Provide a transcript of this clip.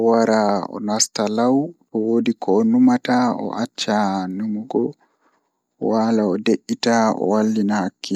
o wara o nasta law to woodi ko o numata o acca numugo o wala o de'ita o wallina hakkilo